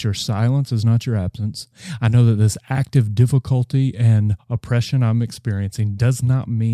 your silence is not your absence. I know that this active difficulty and oppression I'm experiencing does not mean